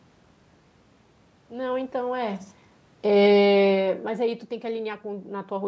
Não, então é. É, mas aí tu tem que alinhar com, na tua